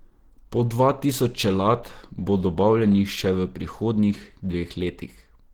Po dva tisoč čelad bo dobavljenih še v prihodnjih dveh letih.